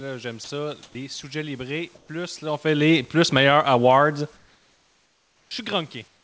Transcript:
j'aime ça. Les sujets librés, plus on fait les plus meilleurs awards. Je suis grunqué.